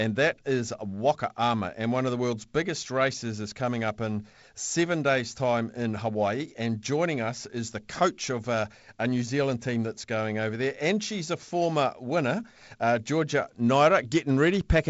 and that is Waka Ama. And one of the world's biggest races is coming up in seven days' time in Hawaii. And joining us is the coach of a, uh, a New Zealand team that's going over there, and she's a former winner, uh, Georgia Naera. Getting ready, packing